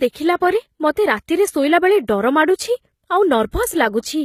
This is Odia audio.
ଦେଖିଲା ପରେ, ମତେ ରାତିରେ ଶୋଇଲାବେଳେ ଡର ମାଡ଼ୁଛି ଆଉ ନର୍ଭସ୍ ଲାଗୁଛି ।